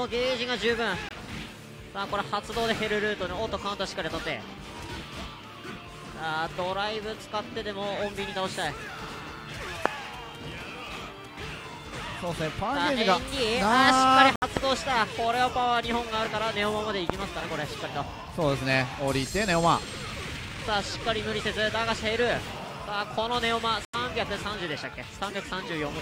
うゲージが十分さあこれ発動で減るルートにおっとカウントしっかり取ってあドライブ使ってでも穏便に倒したいそうですねパゲージがあしっかり発動したこれはパワー2本があるからネオマまでいきますからこれしっかりとそうですね降りてネオマさあしっかり無理せずだがしているさあこのネオマ330でしたっけ334ぐらいですね